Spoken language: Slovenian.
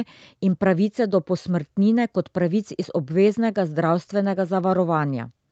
in pravice do posmrtnine kot pravic iz obveznega zdravstvenega zavarovanja.